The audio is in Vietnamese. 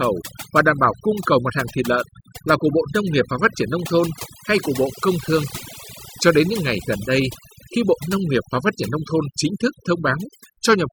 khẩu và đảm bảo cung cầu mặt hàng thịt lợn là của Bộ Nông nghiệp và Phát triển Nông thôn hay của Bộ Công Thương – cho đến những ngày gần đây, khi Bộ Nông nghiệp và Phát triển Nông thôn chính thức thông báo cho nhập